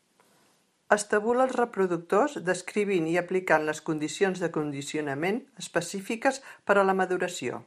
Estabula els reproductors, descrivint i aplicant les condicions de condicionament específiques per a la maduració.